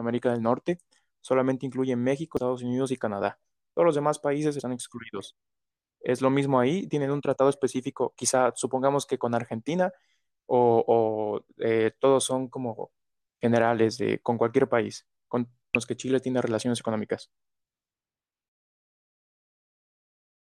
en América del Norte solamente incluye México, Estados Unidos y Canadá. Todos los demás países están excluidos. Es lo mismo ahí, tienen un tratado específico, quizá supongamos que con Argentina o, o, eh, todos son como generales de, con cualquier país, con los que Chile tiene relaciones económicas.